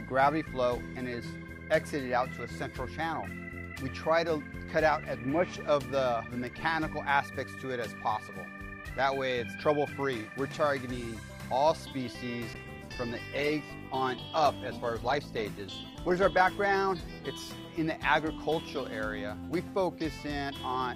gravity flow and is exited out to a central channel. We try to cut out as much of the, the mechanical aspects to it as possible. That way it's trouble free. We're targeting all species from the eggs on up as far as life stages. What is our background? It's in the agricultural area. We focus in on